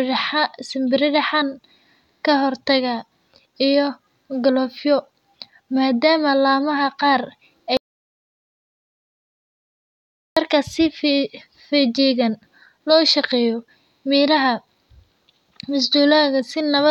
sambiririxada kahortago iyo galofyo, maadama lamaha qaar ay marka si fejigan loo shaqeeyo miraha masduulaga si nabad